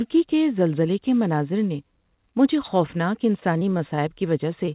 ترکی کے زلزلے کے مناظر نے مجھے خوفناک انسانی مصائب کی وجہ سے